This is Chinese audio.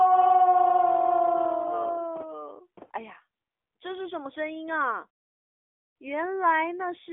哦，哎呀，这是什么声音啊？原来那是